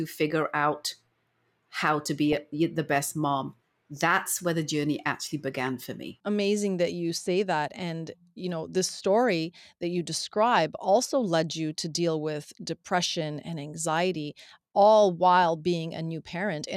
figure out how to be a, the best mom. That's where the journey actually began for me. Amazing that you say that. And, you know, this story that you describe also led you to deal with depression and anxiety, all while being a new parent in